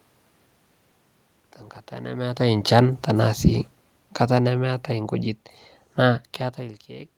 tenkataa nemeatai nchan, tanaa sii nkataa nemeatai nkujit naakeatai lkeek